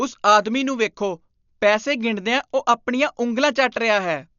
ਉਸ ਆਦਮੀ ਨੂੰ ਵੇਖੋ। ਪੈਸੇ ਗਿਣਦਿਆਂ ਉਹ ਆਪਣੀਆਂ ਉਂਗਲਾਂ ਚੱਟ ਰਿਹਾ ਹੈ।